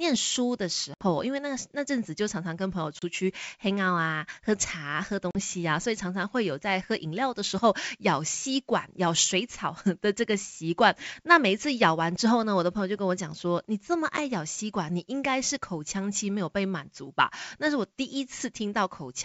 念书的时候，因为那那阵子就常常跟朋友出去 out 啊、喝茶、喝东西啊，所以常常会有在喝饮料的时候咬吸管、咬水草的这个习惯。那每一次咬完之后呢，我的朋友就跟我讲说：“你这么爱咬吸管，你应该是口腔期没有被满足吧？”那是我第一次听到“口